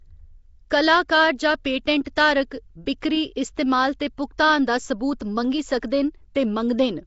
कलाकार जां पेटेंट धारक बिक्करी, इस्तेमाल ते भुगतान दा सबूत मंगी सकदे न ते मंगदे न।